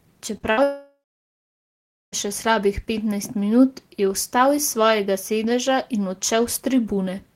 Čeprav še slabih petnajst minut, je vstal iz svojega sedeža in odšel s tribune.